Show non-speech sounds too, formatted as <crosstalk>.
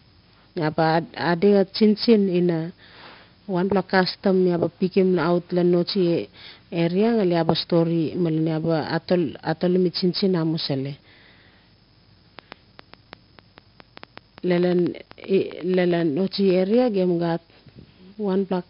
iaa ba ba pikim aut lan noasti area xale iaa ba stori malen iaa ba tolomi tsintsin amusili lalan <hesitation> noasti area gem cat wanpla